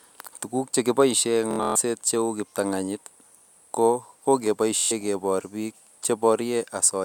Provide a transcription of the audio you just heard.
Tuguk che keboishe eng' ngalset cheu kiptanganyit ko keboishe kebor piik che porie asoya